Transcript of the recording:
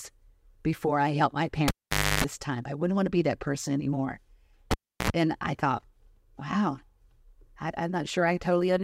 before I helped my parents this time. I wouldn't want to be that person anymore. and I thought, wow, I, am not sure I totally